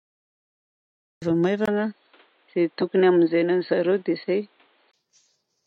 maivamaivana aho izay tokony hamonjena an'i zareo. Dia zay!